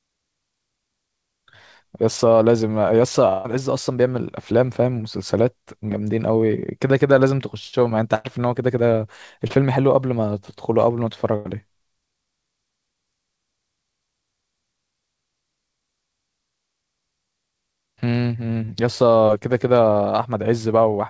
يسا لازم يسا عز اصلا بيعمل افلام فاهم مسلسلات جامدين قوي كده كده لازم تخشهم يعني انت عارف ان هو كده كده الفيلم حلو قبل ما تدخله قبل ما تتفرج عليه هم- هم. يسا كده كده احمد عز بقى واحمد